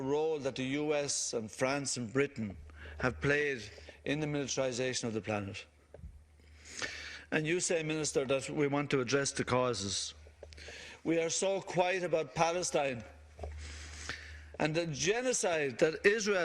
role that the US and France and Britain have played in the militarization of the planet. And you say, Minister, that we want to address the causes. We are so quiet about Palestine and the genocide that Israel